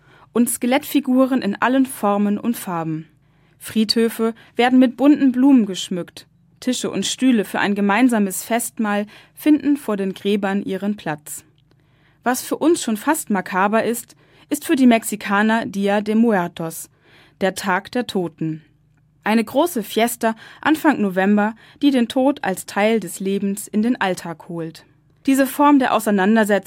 und Skelettfiguren in allen Formen und Farben. Friedhöfe werden mit bunten Blumen geschmückt. Tische und Stühle für ein gemeinsames Festmahl finden vor den Gräbern ihren Platz. Was für uns schon fast makaber ist, ist für die Mexikaner Dia de Muertos, der Tag der Toten. Eine große Fiesta Anfang November, die den Tod als Teil des Lebens in den Alltag holt. Diese Form der Auseinandersetzung